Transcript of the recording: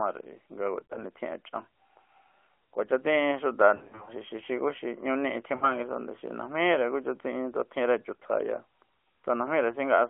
mare ayi nga kuacha nitjin'e ch'an kuacha tsi'in xuta nima xixi xukuxi 'ñu ni'i tjimá nguisande xi najmíjire kucha tsi'in tsa tjinre chutsjaya tsa najmíre singa